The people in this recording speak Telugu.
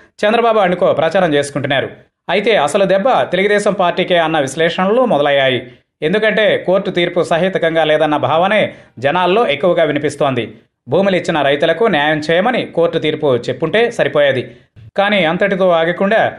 చంద్రబాబు అనుకో ప్రచారం చేసుకుంటున్నారు అయితే అసలు దెబ్బ తెలుగుదేశం పార్టీకే అన్న విశ్లేషణలు మొదలయ్యాయి ఎందుకంటే కోర్టు తీర్పు సహేతుకంగా లేదన్న భావనే జనాల్లో ఎక్కువగా వినిపిస్తోంది భూములు ఇచ్చిన రైతులకు న్యాయం చేయమని కోర్టు తీర్పు చెప్పుంటే సరిపోయేది కానీ అంతటితో ఆగకుండా